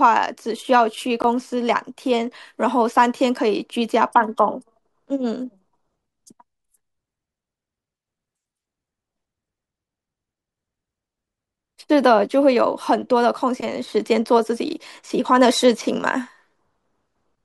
话只需要去公司两天，然后三天可以居家办公，嗯。是的，就会有很多的空闲时间做自己喜欢的事情嘛。